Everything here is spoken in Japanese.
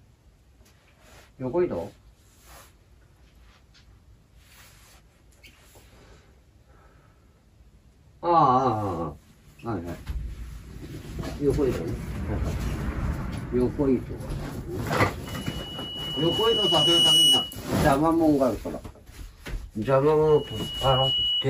あどいるのああ、ああ、はいはい。横移動。ね。横井横させるためには邪魔もんがあるから。邪魔もんを洗って。